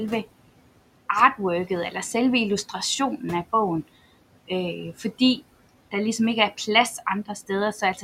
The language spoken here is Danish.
artworket, eller selve illustrationen af bogen. Øh, fordi der ligesom ikke er plads andre steder, så altså